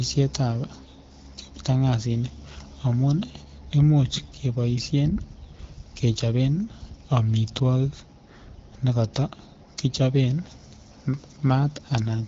boisietab kiptang'asinik imuch keboisien kechoben amitwokik nekata kichoben maat anan